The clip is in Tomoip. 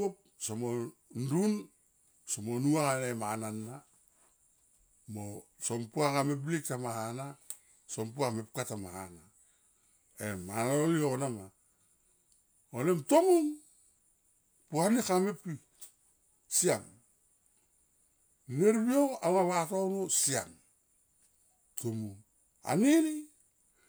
buop so mo ndun somo nua le mana na mo son po anga meblik tama hana son po anga mepka tama hana em mana lol yo nama vanem tomung puani kame pi siam nevriou alo vatono siam to mung anini